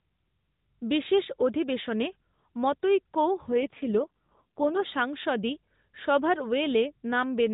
বিশেষঅধিবেশনে মতৈক্যও হয়েছিল কোনও সাংসদই সভার ওয়েলে নামবেন